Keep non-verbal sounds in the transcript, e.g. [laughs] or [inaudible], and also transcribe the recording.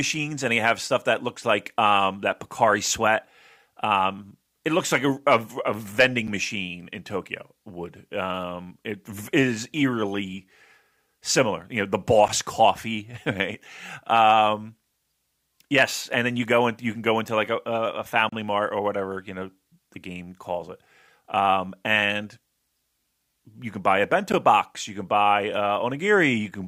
machines and they have stuff that looks like um, that Pocari Sweat. Um, it looks like a, a, a, vending machine in Tokyo would. Um, it is eerily similar. You know, the Boss Coffee, [laughs] right? Um, yes, and then you go and you can go into like a, a, Family Mart or whatever you know the game calls it, um, and you can buy a bento box, you can buy uh, onigiri, you can